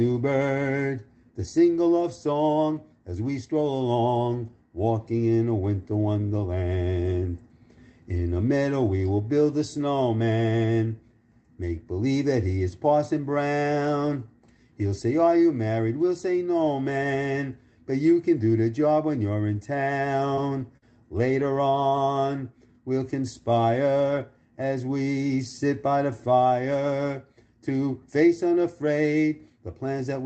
new bird. The single of song as we stroll along, walking in a winter wonderland. In a meadow we will build a snowman. Make believe that he is Parson Brown. He'll say, are you married? We'll say, no, man. But you can do the job when you're in town. Later on, we'll conspire as we sit by the fire to face unafraid the plans that